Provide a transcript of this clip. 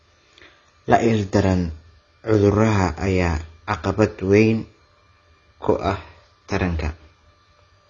La ildaran cudurrada ayaa caqabad weyn ku ah taranta.